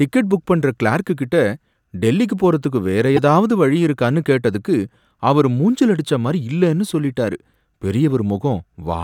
ticket book பண்ற clerk கிட்ட டெல்லிக்கு போறதுக்கு வேற ஏதாவது வழி இருக்கானு கேட்டதுக்கு அவரு மூஞ்சிலடிச்ச மாதிரி இல்லனு சொல்லிட்டாரு, பெரியவரு முகம்